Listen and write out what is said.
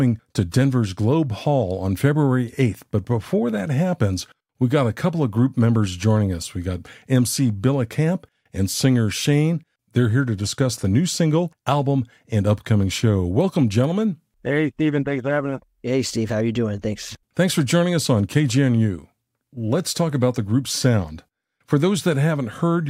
coming to Denver's Globe Hall on February 8th, but before that happens, we got a couple of group members joining us. We got MC Camp and singer Shane. They're here to discuss the new single, album, and upcoming show. Welcome, gentlemen. Hey, Stephen. Thanks for having us. Hey, Steve. How you doing? Thanks. Thanks for joining us on KGNU. Let's talk about the group's sound. For those that haven't heard